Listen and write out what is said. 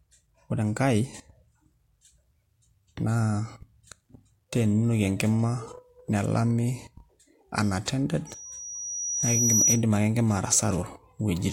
ore enkae naa teninoki enkima nelami un attended naa iidim ake enkima atasaru iwuejitin